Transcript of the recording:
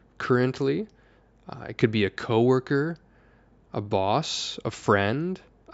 currently. Uh, it could be a coworker, a boss, a friend,